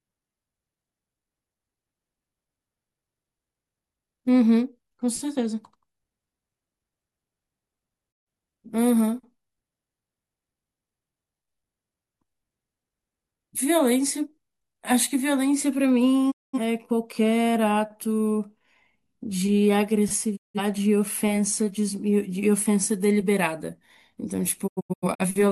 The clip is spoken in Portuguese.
Uhum, com certeza. Uhum. Violência. Acho que violência pra mim é qualquer ato de agressividade e ofensa, desmi- de ofensa deliberada. Então, tipo, a violência